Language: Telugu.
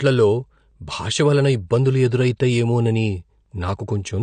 భాష వలన ఇబ్బందులు ఎదురైతాయేమోనని నాకు కొంచెం